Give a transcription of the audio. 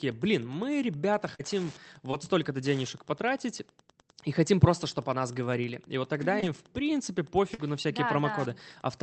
блин, мы, ребята, хотим вот столько-то денежек потратить, и хотим просто, чтобы о нас говорили. И вот тогда mm-hmm. им, в принципе, пофигу на всякие да, промокоды. Да. А